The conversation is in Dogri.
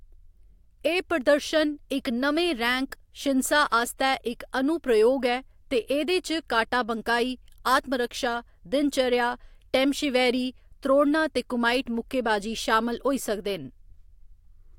एह्‌‌ प्रदर्शन इक नमें रैंक, शिन्सा आस्तै इक अनुप्रयोग ऐ ते एह्‌‌‌दे च काटा बंकाई, आत्मरक्षा, दिनचर्या, टेमशिवैरी, त्रोड़ना ते कुमाइट मुक्केबाजी शामल होई सकदे न।